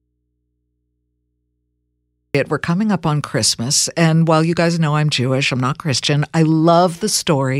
We're coming up on Christmas, and while you guys know I'm Jewish, I'm not Christian. I love the story